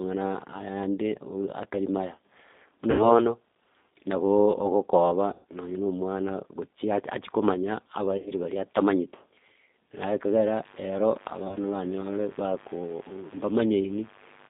amang'ana ayande oo ataria maya, muna bono nabo ogokoba nonye na omwana gochia achie komanya abairi baria atamanyeti, naye kegera rero abana oranyore bakoooo mbamanyaini,